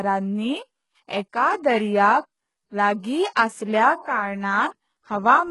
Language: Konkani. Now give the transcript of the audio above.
वाथरानी एका दर्याक लागी असल्या कारणां